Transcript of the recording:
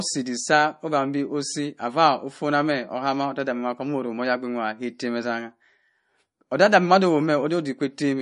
so odik fo obam bi osi ofan me oham odam-dami cha mo orok k ette m etzang-a mo oyabink wa, odam-dami mada ohowa mẹ oda odik kwa ettem-a